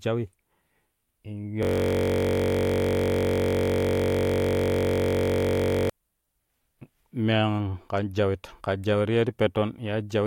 shawi in me an ka jarit ka jawit ye ti petton ua jawit